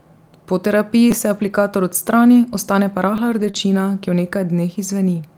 Po terapiji se aplikator odstrani, ostane pa rahla rdečina, ki v nekaj dneh izzveni.